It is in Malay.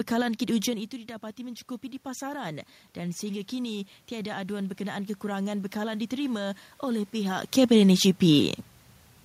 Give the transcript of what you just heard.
bekalan kit ujian itu didapati mencukupi di pasaran dan sehingga kini tiada aduan berkenaan kekurangan bekalan diterima oleh pihak KPNHGP.